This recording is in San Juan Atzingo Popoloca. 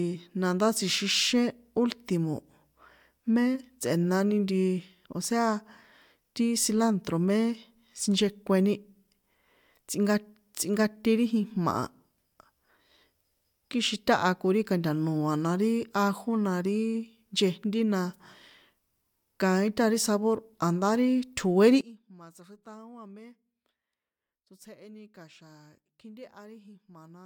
nandá tsjixixín ultimo mé tsꞌe̱nani nti, o̱séa ti cilantro̱ me sinchekuenni, tsꞌinka tsꞌinkate ri jijma̱ a, kixin táha ko ri ka̱nta̱no̱a na, ri ajo na ri nchejntí na, kaín ta rí sabor a̱ndá ri tjo̱é ri ijma̱ tsaxreṭaó a mé tsotsjeheni ca̱xa̱ kjintéhya ri ijma̱ na